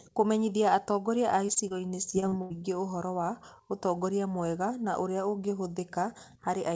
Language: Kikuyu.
Kũmenyithia atongoria a icigo-inĩ cia mũingĩ ũhoro wa ũtongoria mwega na ũrĩa ũngĩhũthĩka harĩ